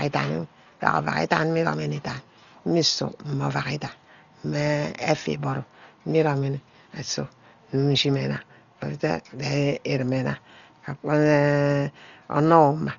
idan wo, ntack ouack idan mme îromne idai, mmusu mma ouack idan mme effa iburu mme íromìne, ro ńchîme nna plus je îremena, ornor uma